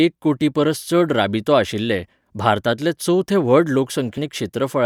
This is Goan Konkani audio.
कोटी परस चड राबितो आशिल्लें, भारतांतलें चवथें व्हड लोकसंख्येचें आनी क्षेत्रफळाचे